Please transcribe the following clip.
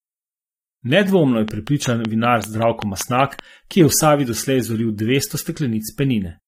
Nedvomno, je prepričan vinar Zdravko Mastnak, ki je v Savi doslej zoril devetsto steklenic penine.